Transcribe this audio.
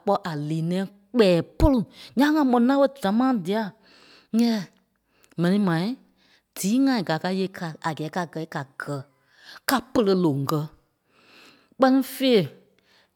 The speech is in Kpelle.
kpɔ́ a lii nɛ̃ɛ kpɛɛ pôlu. Ǹyaŋ ŋa mò naoi dámaa dîa, nyɛɛ m̀ɛnii mai díi ŋai gáa ká yêei ka- a gɛ́ɛ ká gɛ̂i, ka gɛ̂. Ká pêle loŋ kɛ́ kpɛ́ni fêi,